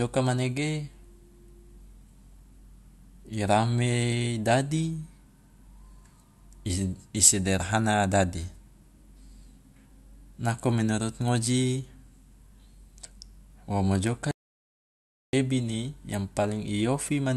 mojoka manege i rame dadi, i i sederhana dadi. Nako menurut ngoji wo mojoka tebini yang paling i ofi